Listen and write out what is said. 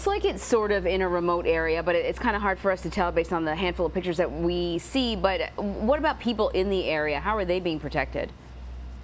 like it's sort of in a remote area, but it's kind of hard for us to tell based on the handful of pictures that we see. But what about people in the area? How are they being protected?